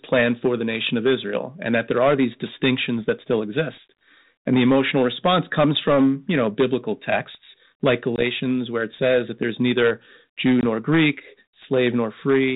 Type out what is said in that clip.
plan for the nation of Israel and that there are these distinctions that still exist. And the emotional response comes from, you know, biblical texts like Galatians where it says that there's neither Jew nor Greek, slave nor free,